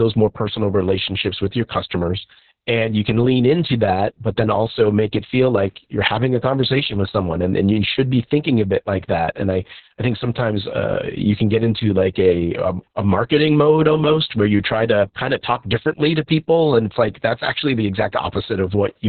those more personal relationships with your customers and you can lean into that but then also make it feel like you're having a conversation with someone and, and you should be thinking a bit like that and i i think sometimes uh, you can get into like a, a, um, a marketing mode almost where you try to kind of talk differently to people and it's like that's actually the exact opposite of what you